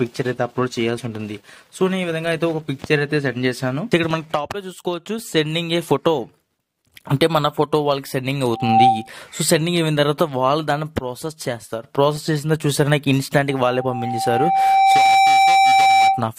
picture అయితే upload చేయాల్సి ఉంటుంది సో నేను ఈ విధంగా అయితే ఒక పిక్చర్ అయితే సెండ్ చేశాను ఇక్కడ మనకి టాప్లో చూసుకోవచ్చు సెండింగ్ ఏ ఫోటో అంటే మన ఫోటో వాళ్ళకి సెండింగ్ అవుతుంది సో సెండింగ్ అయిన తర్వాత వాళ్ళు దాన్ని ప్రాసెస్ చేస్తారు ప్రాసెస్ చేసిన చూసారా నాకు ఇన్స్టాంట్గా వాళ్ళే పంపించేశారు సో యాజ్ టీజ్గా ఇదనమాట నా